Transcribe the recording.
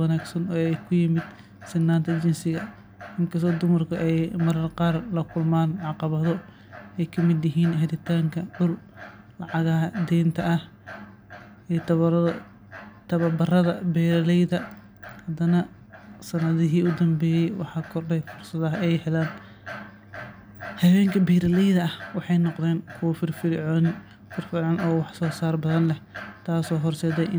wanaagsan oo ku yimid sinnaanta jinsiga. Inkastoo dumarku ay mararka qaar la kulmaan caqabado ay ka mid yihiin helitaanka dhul, lacagaha deynta ah, iyo tababarada beeraleyda, haddana sanadihii u dambeeyay waxaa kordhay fursadaha ay helaan. Haweenka beeraleyda ah waxay noqdeen kuwo firfircoon oo wax-soosaar badan leh, taasoo horseeday